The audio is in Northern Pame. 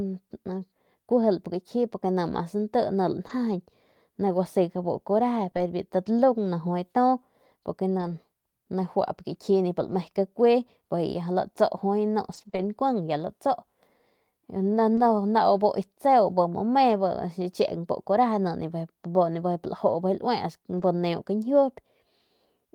kujelp kekji ne mas nte ne lanjajiñ ne siga bu kuaju reje pero si bi ta talung ne jui atu porque nibiu juap bi ta kiji nip lme kacui jui atsu nus kampi nkuang ya gatsu y nau bu ki tseu be mu me bi xicheng bu kuaju ki reje ne nip ljuu nep lue es que neu kinjiup